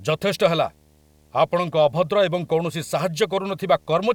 ଯଥେଷ୍ଟ ହେଲା, ଆପଣଙ୍କ ଅଭଦ୍ର ଏବଂ କୌଣସି ସାହାଯ୍ୟ କରୁନଥିବା